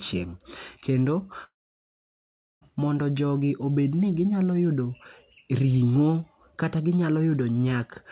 odiochieng'. Kendo, mondo jogi obed ni ginyalo yudo ring'o kata ginyalo yudo nyak